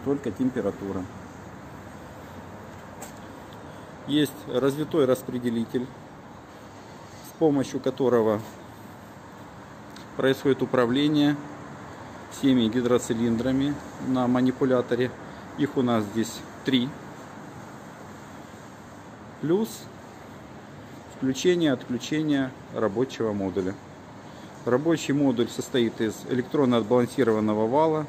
только температура. Есть развитой распределитель, с помощью которого происходит управление всеми гидроцилиндрами на манипуляторе. Их у нас здесь три. Плюс включение-отключение рабочего модуля. Рабочий модуль состоит из электронно отбалансированного вала,